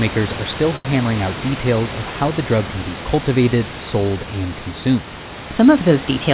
lawmakers are still hammering out details of how the drug can be cultivated, sold, and consumed. Some of those details